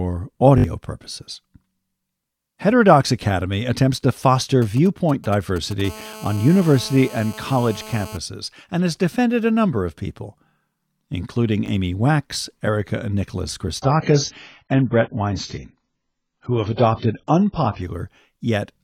audio purposes. Heterodox Academy attempts to foster viewpoint diversity on university and college campuses and has defended a number of people, including Amy Wax, Erica and Nicholas Christakis, and Bret Weinstein, who have adopted unpopular yet